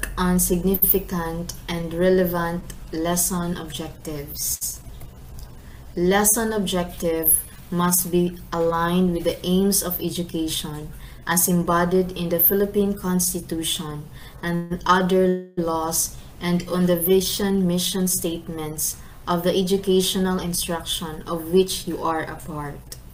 on significant and relevant lesson objectives. Lesson objective must be aligned with the aims of education as embodied in the Philippine Constitution and other laws and on the vision mission statements of the educational instruction of which you are a part.